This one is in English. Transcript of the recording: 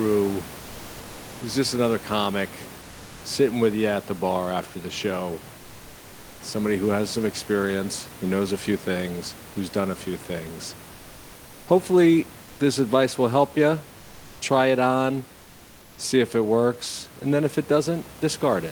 guru. It's just another comic sitting with you at the bar after the show. Somebody who has some experience, who knows a few things, who's done a few things. Hopefully, this advice will help you. Try it on, see if it works, and then if it doesn't, discard it.